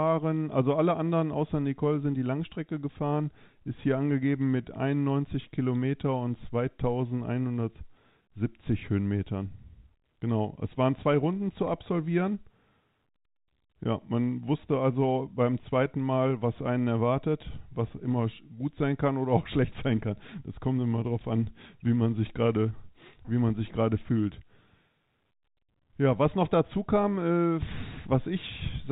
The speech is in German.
gefahren, also alle anderen außer Nicole sind die Langstrecke gefahren, ist hier angegeben mit 91 Kilometer und 2170 Höhenmetern. Genau, es waren zwei Runden zu absolvieren. Ja, man wusste also beim zweiten Mal, was einen erwartet, was immer gut sein kann oder auch schlecht sein kann. Das kommt immer darauf an, wie man sich gerade, wie man sich gerade fühlt. Ja, was noch dazu kam, äh, was ich